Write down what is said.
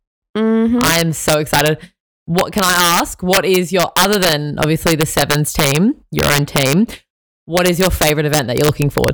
mm-hmm. Mm-hmm. I am so excited. What can I ask? What is your other than obviously the sevens team, your own team? What is your favorite event that you're looking forward